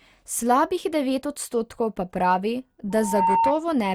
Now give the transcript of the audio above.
Slabih devet odstotkov pa pravi, da zagotovo ne